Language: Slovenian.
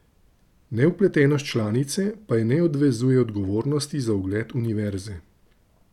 Nevpletenost članice pa je ne odvezuje odgovornosti za ugled univerze.